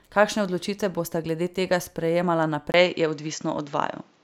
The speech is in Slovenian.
Kakšne odločitve bosta glede tega sprejemala naprej, je odvisno od vaju.